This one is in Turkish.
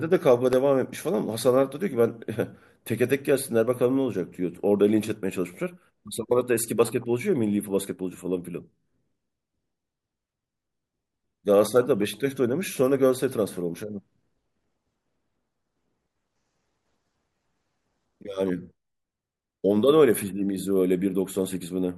de kavga devam etmiş falan. Hasan Arat da diyor ki ben teke tek gelsinler bakalım ne olacak diyor. Orada linç etmeye çalışmışlar. Hasan Arat da eski basketbolcu ya milli basketbolcu falan filan. Galatasaray'da Beşiktaş'ta oynamış. Sonra Galatasaray transfer olmuş. Yani Yani ondan öyle fiziğimizi öyle 1.98 mi ne?